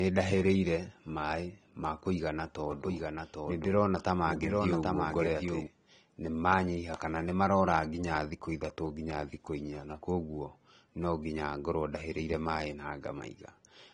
ndahĩrĩire maĩ makũigana tondũ nĩndĩrona ta mangĩthiĩ ũguo ngore atĩ nĩ manyiha kana nĩ marora nginya thikũ ithatũ nginya thikũ inya na koguo no nginya ngorwo ndahĩrĩire maĩ na ngamaiga.